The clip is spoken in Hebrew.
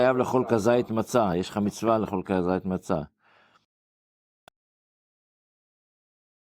חייב לאכול כזית מצה, יש לך מצווה לאכול כזית מצה. כן. אבל מה?